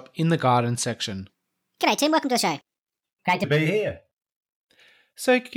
in the garden section. G'day, Tim. Welcome to the show. Great to be here. So, can